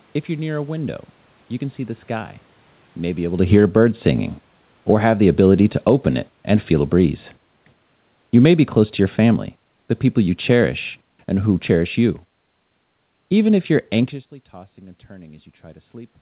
If you're near a window, you can see the sky, may be able to hear a bird singing, or have the ability to open it and feel a breeze. You may be close to your family, the people you cherish, and who cherish you. Even if you're anxiously tossing and turning as you try to sleep,